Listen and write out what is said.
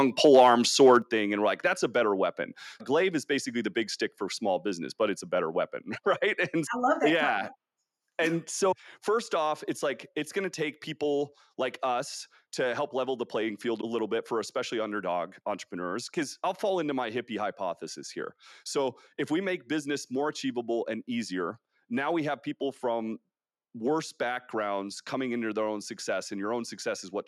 pole arm sword thing. And we're like, that's a better weapon. Glaive is basically the big stick for small business, but it's a better weapon, right? And I love that. Yeah. Comment and so first off it's like it's going to take people like us to help level the playing field a little bit for especially underdog entrepreneurs because i'll fall into my hippie hypothesis here so if we make business more achievable and easier now we have people from worse backgrounds coming into their own success and your own success is what